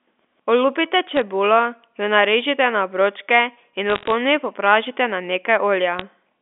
Olupite čebulo, jo narežite na obročke in v ponvi popražite na nekaj olja.